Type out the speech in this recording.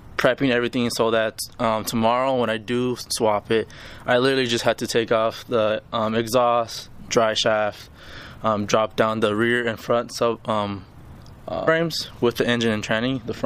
prepping everything so that um, tomorrow when I do swap it, I literally just had to take off the um, exhaust, drive shaft, um, drop down the rear and front sub um, um, subframes with the engine and tranny, the